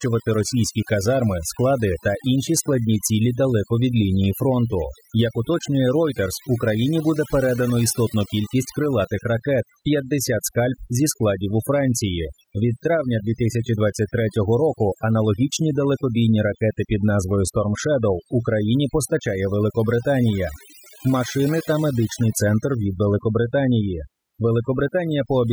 знищувати російські казарми, склади та інші складні цілі далеко від лінії фронту. Як уточнює Reuters, Україні буде передано істотну кількість крилатих ракет 50 скальп зі складів у Франції. Від травня 2023 року аналогічні далекобійні ракети під назвою Storm Shadow Україні постачає Великобританія, машини та медичний центр від Великобританії. Великобританія